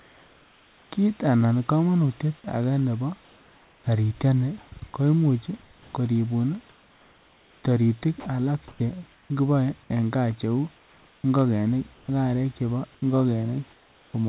kit anan komonutiet agee nebo taritiani ko imuch koribun ii toritik alak che kiboe en gaa che uu ngogenik ak arek chebo ngogenik omo